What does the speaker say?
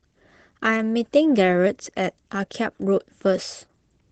I am meeting Garett at Akyab Road first